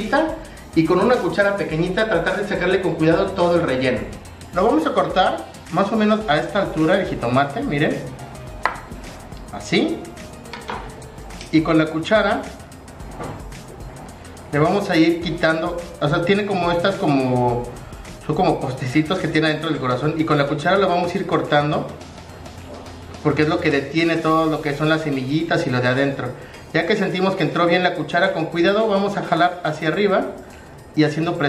tapita y con una cuchara pequeñita tratar de sacarle con cuidado todo el relleno. Lo vamos a cortar más o menos a esta altura el jitomate, miren. Así. Y con la cuchara le vamos a ir quitando, o sea, tiene como estas como son como postecitos que tiene adentro del corazón y con la cuchara lo vamos a ir cortando porque es lo que detiene todo lo que son las semillitas y lo de adentro. Ya que sentimos que entró bien la cuchara, con cuidado vamos a jalar hacia arriba y haciendo